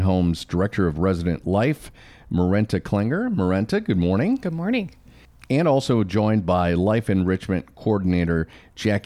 Home's, Director of Resident Life, Marenta Klinger. Marenta, good morning. Good morning. And also joined by Life Enrichment Coordinator Jaci